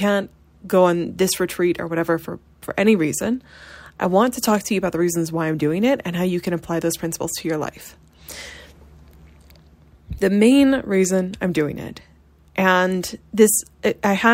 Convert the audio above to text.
can't go on this retreat or whatever for for any reason, I want to talk to you about the reasons why I'm doing it and how you can apply those principles to your life. The main reason I'm doing it, and this I